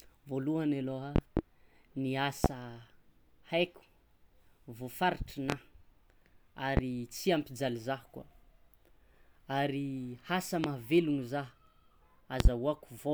vôlohany alaoha ny asa haiko, voafaritrinaha ary tsy ampijaly zaha koa, ary hasa mahavelogno zaha, azahoako